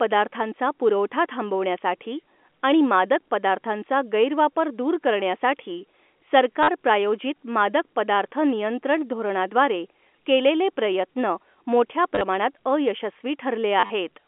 पदार्थांचा पुरवठा थांबवण्यासाठी, आणि मादक पदार्थांचा गैरवापर दूर करण्यासाठी, सरकार प्रायोजित मादक पदार्थ नियंत्रण धोरणाद्वारे केलेले प्रयत्न, मोठ्या प्रमाणात अयशस्वी ठरले आहेत.